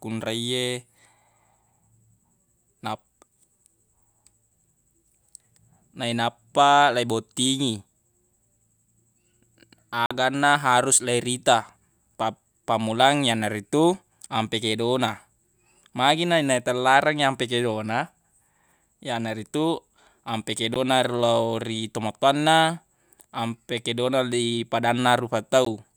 makkunreiye nap- nainappa leibottingi aganna harus leirita pappamulang yanaritu ampe kedo na magi nainatellareng ampe kedo na yanaritu ampe kedo na re lau ri tomatowanna ampe kedona leipadanna rupa tau